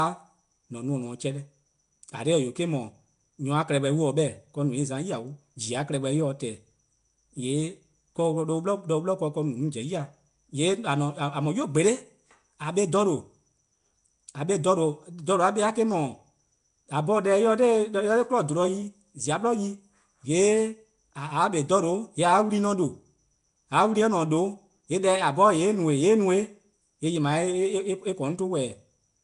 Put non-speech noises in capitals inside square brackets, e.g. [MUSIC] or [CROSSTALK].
:an no-a deh chehn-eh, :eh :korn dhih-eh 'wee', nyor+-a klehkpeh on se 'beh-dih, ka 'on no-eh :za-a' tior' 'on :jii:-a kleh teneh-dih:, :yee' [HESITATION] 'de on 'blik a on no 'on pobo: 'de :yee' :a mor 'nynuu: :gbolo'+ :a 'kpa :dha :due', :a 'kpa :dha :due, :dha :due' 'kpa-eh eh-: 'dhu, :a 'bhorn [HESITATION] deh 'ye 'nor 'kwi'nehbo: :bluhba ken yi, :zia 'bli yi, :mor :a 'kpa :dha :due' :yee' :a wlu+ :ne :due', :mor :a-a' wlu :ne :due' :yee' deh :a 'bhorn :eh 'ye-e no-eh :yee' eh no-eh, :yee' :yeh :dao' eh :korn 'on 'ton :wehbeh;